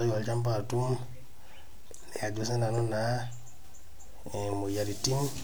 aitau olchamba atum, ajo sinanu naa imoyiaritin,